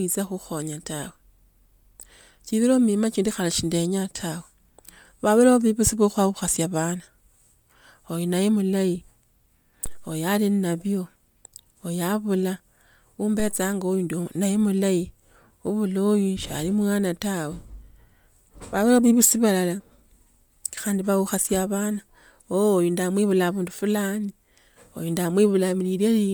uwitsa khukhukhonya tawe tsiliho miima tsindi khandi sindaanyaa tawe babereho bebusi be khuabukhasie abana oli naye mustahi oyali nnabyo oya obula umbetsanga uyo nnaye mulahi obula hoyu shia umwana tawe babere bebusi balole khandi baukhasia abana ooh abandu fulani uya ndamwibula mulilya